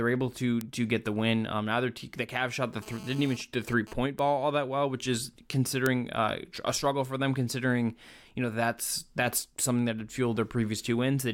they're able to to get the win. Um, neither t- the Cavs shot the th- didn't even shoot the three point ball all that well, which is considering uh, a struggle for them. Considering you know that's that's something that had fueled their previous two wins. They